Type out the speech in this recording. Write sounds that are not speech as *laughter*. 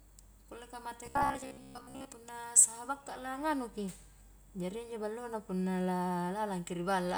kullle ka mate kali jakinjo kapan iiya punna saha bakka langanu ki, jari iya injo ballona punna la *hesitation* lalang ki riballa